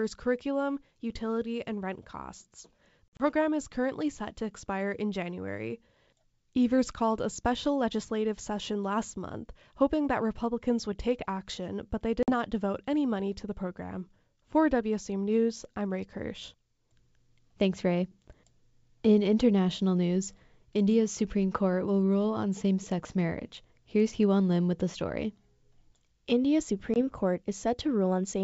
curriculum, utility, and rent costs. The program is currently set to expire in January. Evers called a special legislative session last month, hoping that Republicans would take action, but they did not devote any money to the program. For WSUM News, I'm Ray Kirsch. Thanks, Ray. In international news, India's Supreme Court will rule on same sex marriage. Here's Hewon Lim with the story. India's Supreme Court is set to rule on same